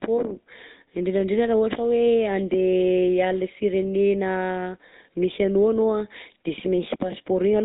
pasipaoro indrindrandrindra raha ohatra hoe andeha hiala i firenena misy anao anao anh de sy mainsy pasipaoro igny